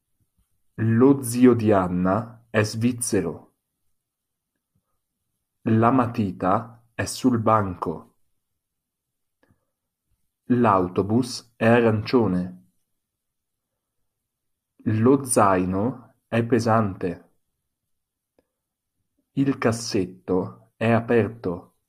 Lo zio di Anna è svizzero. La matita è sul banco. L'autobus è arancione. Lo zaino è pesante. Il cassetto è aperto.